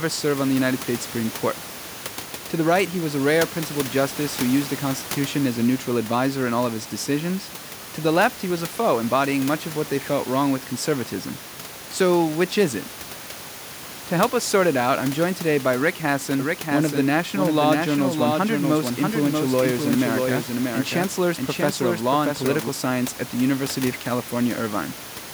ever serve on the United States Supreme Court. To the right, he was a rare principled justice who used the Constitution as a neutral advisor in all of his decisions. To the left, he was a foe, embodying much of what they felt wrong with conservatism. So, which is it? To help us sort it out, I'm joined today by Rick Hasen, one of the National Law Journal's 100 most influential lawyers in America and Chancellor's Professor of Law and Political Science at the University of California, Irvine.